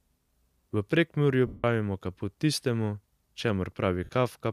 V Prekmurju pravimo kaput tistemu, čemur pravi Kafka